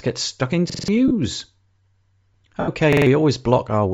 get stuck into the news. Okay, we always block our